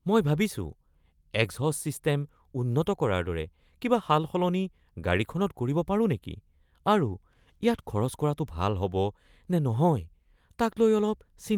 মই ভাবিছোঁ exhaust system উন্নত কৰাৰ দৰে কিবা সালসলনি গাড়ীখনত কৰিব পাৰোঁ নেকি আৰু ইয়াত খৰচ কৰাটো ভাল হ’ব নে নহয় তাক লৈ অলপ